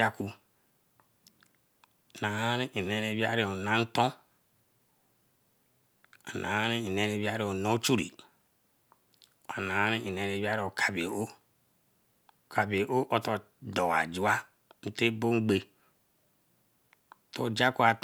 ojakpo, nari enu ra weeri onanton, naeri enu ra weeri onuchiri, naeri enu ra weeri okabeoou. Te ojkpo aton